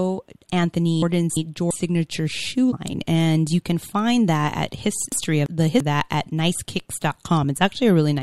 Anthony Jordan signature shoe line, and you can find that at his the history of that at nicekicks.com. It's actually a really